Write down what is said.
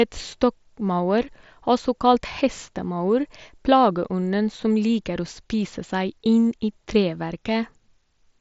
sett stokkmaur, også kalt hestemaur, plageånden som liker å spise seg inn i treverket?